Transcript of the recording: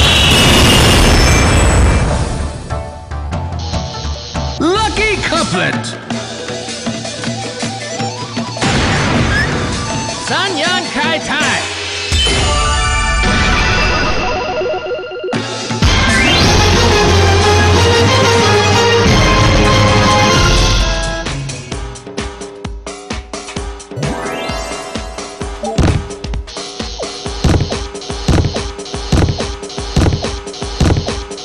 三年开坛。